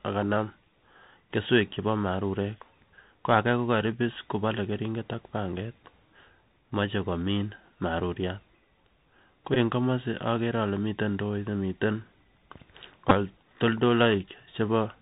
ak kanam kesuek chebo marurek ko age kokoribis kobole keringet ak panket moche komin maruriat, ko en komosi okere ole miten ndoit nemiten kotoldoloik chebo